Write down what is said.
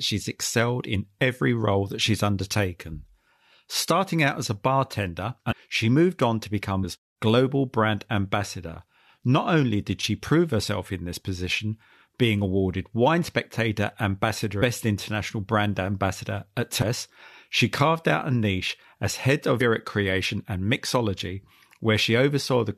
she's excelled in every role that she's undertaken. Starting out as a bartender, and she moved on to become global brand ambassador. Not only did she prove herself in this position, being awarded Wine Spectator Ambassador Best International Brand Ambassador at Tales less, she carved out a niche as head of spirit creation and mixology where she oversaw the